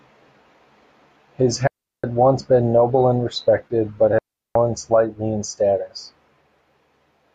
His had once been noble and respected, but has fallen slightly in status.